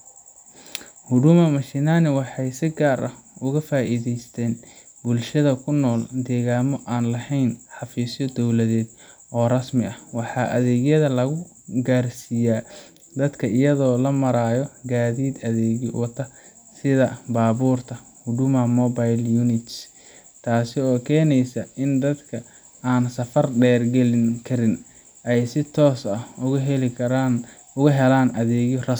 horumarineed Huduma Mashinani waxay si gaar ah uga faa’iidaysteen bulshada ku nool deegaanno aan lahayn xafiisyo dowladeed oo rasmi ah. Waxaa adeegyada lagu gaarsiiyaa dadka iyadoo loo marayo gaadiid adeegyo wata sida baabuurta Huduma Mobile Units, taasoo keeneysa in dadka aan safar dheer geli karin ay si toos ah u helaan adeegyo